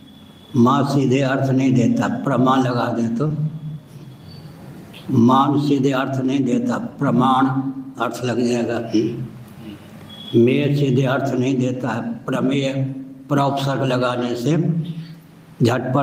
माँ सीधे अर्थ नहीं देता प्रमा लगा दे तो मान सीधे अर्थ नहीं देता प्रमाण अर्थ लग जाएगा मेय सीधे अर्थ नहीं देता है प्रमेय प्रोपसर्ग लगाने से झटपट